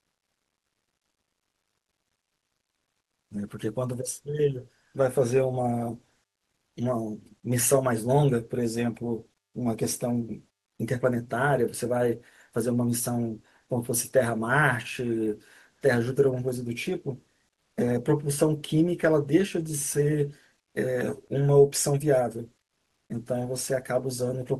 né? Porque quando você vai fazer uma uma missão mais longa, por exemplo, uma questão interplanetária, você vai fazer uma missão como fosse Terra-Marte, Terra-Júpiter, alguma coisa do tipo, é, a propulsão química ela deixa de ser é, uma opção viável. Então você acaba usando